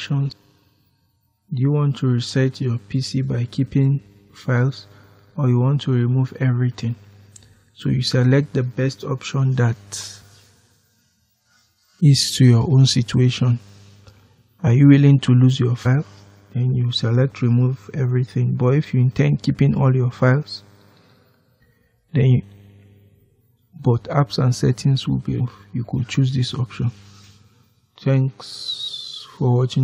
options you want to reset your pc by keeping files or you want to remove everything so you select the best option that is to your own situation are you willing to lose your file then you select remove everything but if you intend keeping all your files then you, apps and settings will be removed you could choose this option thanks for watching